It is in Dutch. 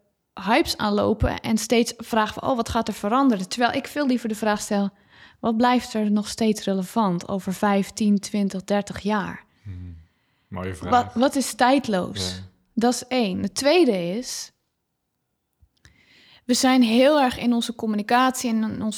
hypes aanlopen en steeds vragen van, oh, wat gaat er veranderen? Terwijl ik veel liever de vraag stel, wat blijft er nog steeds relevant over 5, 10, 20, 30 jaar? Hmm, mooie vraag. Wat, wat is tijdloos? Dat is één. Het tweede is, we zijn heel erg in onze communicatie en in onze